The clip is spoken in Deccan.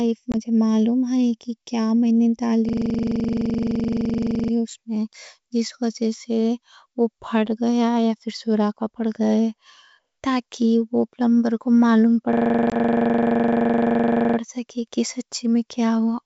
اگر مجھے معلوم ہے، کیا میں نے ڈالی اس میں جس وجہ سے وہ پھٹ گیا یا پھر سوراخ پھٹ گیا تاکہ وہ پلمبر کو معلوم پڑ سکے۔ کہ سچی میں کیا ہوا،